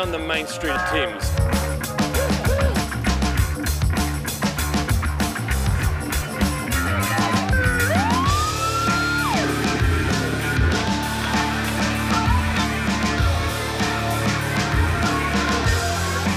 the main street of Thames.